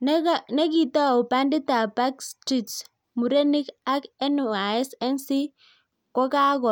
Nekitau pandit ap backstreets murenik ak NSY nc kakomeee